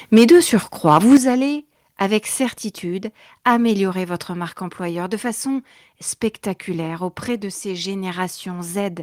mais de surcroît, vous allez avec certitude, améliorer votre marque employeur de façon spectaculaire auprès de ces générations Z